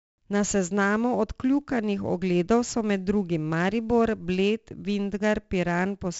Na seznamu odkljukanih ogledov so med drugim Maribor, Bled, Vintgar, Piran,